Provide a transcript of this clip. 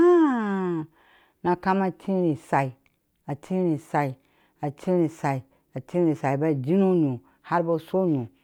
haa na kamna cere sa a cere asa acere ashai a cere ashai ba din onyo har ba sho onyo